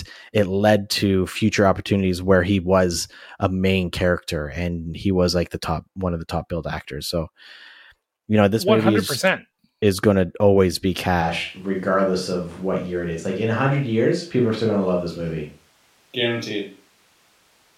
it led to future opportunities where he was a main character and he was like the top one of the top billed actors. So you know, this 100%. movie is, is going to always be cash regardless of what year it is. Like in 100 years, people are still going to love this movie guaranteed.